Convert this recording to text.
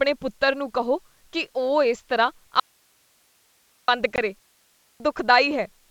ਪੁੱਤਰ ਨੂੰ ਕਹੋ ਕੀ ਉਹ ਇਸ ਤਰ੍ਹਾਂ ਬੰਦ ਕਰੇ। ਦੁਖਦਾਈ ਹੈ।